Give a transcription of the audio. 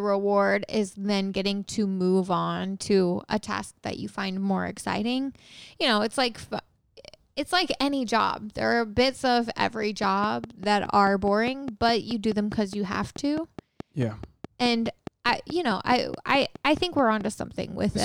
reward is then getting to move on to a task that you find more exciting. You know, it's like it's like any job. There are bits of every job that are boring, but you do them because you have to. Yeah. And I, you know, I, I, I think we're onto something with this